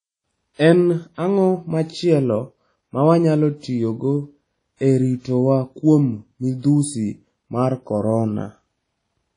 En ang'o machielo ma wanyalo tiyogo e ritowa kuom midhusi mar Korona?